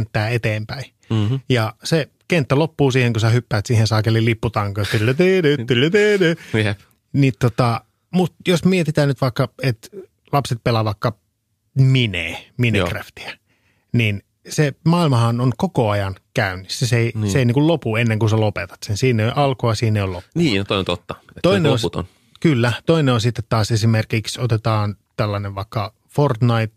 kenttää eteenpäin. Mm-hmm. Ja se kenttä loppuu siihen, kun sä hyppäät siihen saakeli lipputankoon. niin tota, mutta jos mietitään nyt vaikka, että lapset pelaa vaikka Mine, Minecraftia, Joo. niin se maailmahan on koko ajan käynnissä. Se ei, niin. se ei niin kuin lopu ennen kuin sä lopetat sen. Siinä on alkua, siinä on loppu. Niin, no toinen on totta. Toinen on, kyllä, toinen on sitten taas esimerkiksi, otetaan tällainen vaikka Fortnite